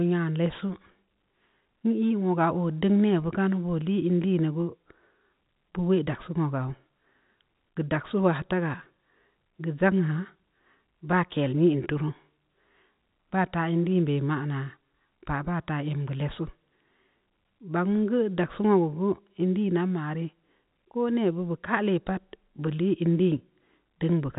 beud yan lessuu, n-ii woga oo deung neh beud kanu, boo lii in liina gu, bue weh dagsii yessaa yau, keu daksi waa tagaa, geu jangha, baa kell nyin tuu ruu, baa taa in liin beh maa naa, paah baa taa em geu lessu, baan ngeu dagsii wogu gu, in liina nmari, koo neh beud bu kaah leh patbeu lii in liin deung bu